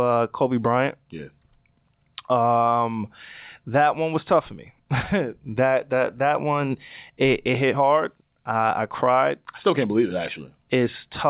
uh, Kobe Bryant. Yeah. Um, that one was tough for me. that that that one it, it hit hard. I cried. I still can't believe it. Actually, it's tough